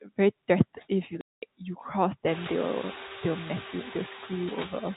very threat~ if you like you cross them they will they will mess you they will screw you over